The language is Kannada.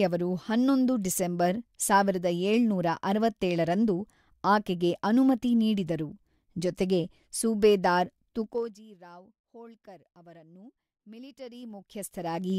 ಹನ್ನೊಂದು ಡಿಸೆಂಬರ್ ಸಾವಿರದ ಏಳುನೂರ ಅರವತ್ತೇಳು ರಂದು ಆಕೆಗೆ ಅನುಮತಿ ನೀಡಿದರು, ಜೊತೆಗೆ ಸುಭೇದಾರ್ ತುಕೋಜಿ ರಾವ್ ಹೋಳ್ಕರ್ ಅವರನ್ನು ಮಿಲಿಟರಿ ಮುಖ್ಯಸ್ಥರಾಗಿ